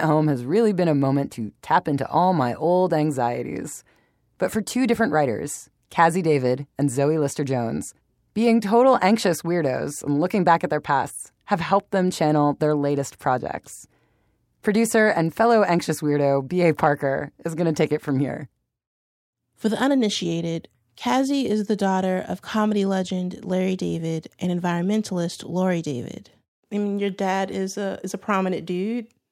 home has really been a moment to tap into all my old anxieties. But for two different writers, Cazzie David and Zoe Lister Jones, being total anxious weirdos and looking back at their pasts have helped them channel their latest projects. Producer and fellow anxious weirdo B.A. Parker is going to take it from here. For the uninitiated, Cazzie is the daughter of comedy legend Larry David and environmentalist Lori David. I mean, your dad is a is a prominent dude